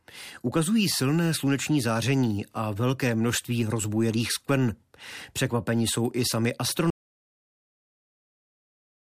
Ukazují silné sluneční záření a velké množství rozbujelých skvrn. Překvapení jsou i sami astronomové.